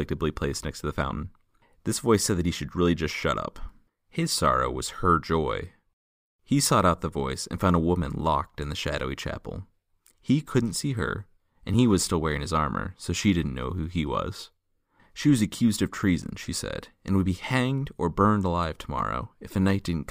placed next to the fountain. This voice said that he should really just shut up. His sorrow was her joy. He sought out the voice and found a woman locked in the shadowy chapel. He couldn't see her, and he was still wearing his armor, so she didn't know who he was. She was accused of treason, she said, and would be hanged or burned alive tomorrow if a knight didn't